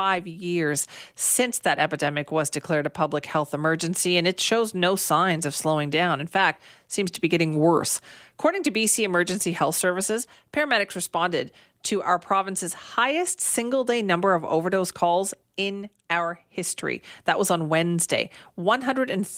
five years since that epidemic was declared a public health emergency, and it shows no signs of slowing down. In fact, seems to be getting worse. According to BC Emergency Health Services, paramedics responded to our province's highest single day number of overdose calls in our history. That was on Wednesday. 138